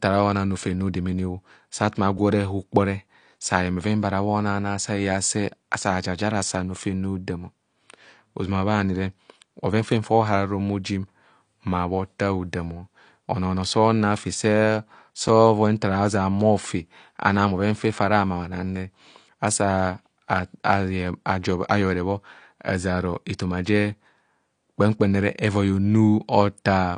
ta arw onang rofem rodemene sa akyma agwore hukpore sa ayeng ba bho onang ase hizase asa ajaja rasan rofem rodaam. Ozama bhanire, bhoven fe fa oharara ohumo ojiang mma- bheta hidam. Onoo oho- ono sa ohar fe sa ovol nta ara azeng ahumo fe anang bhoven fe fa bhana bhahumi bhanang nre, asa ayobhene bho aʒeng aro ethoma je koam kpam re evoi homi ota